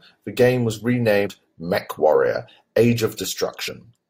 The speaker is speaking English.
the game was renamed "MechWarrior: Age of Destruction".